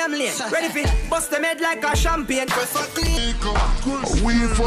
lane. Ready for bust them head like a champagne. Press a click, we